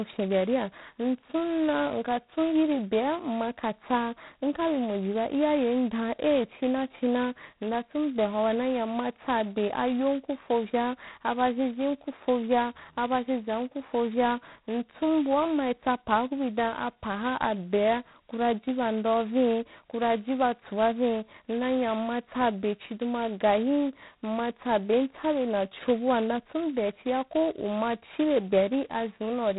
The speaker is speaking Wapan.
fyinbea rî, ntsan dan nkatsun yiri be’a m ma ba tsaa, mka bi muji ba iyayen dan eh china china, n natsun be ahun’abaa, n nanya m matsa be, ayoni kufovya abazhezhem ku fovya, aba’un zam kufovya, ntsun bua mma tsa paa kubi dan apaa abe’a kuraji ba ndea vin’i kura jiba tusa vin’i n nanya m matsabe chidon ma gayim m matsa be mtsabe nacho bua nda tsua bea chi ko umachi be bearî azin uda uri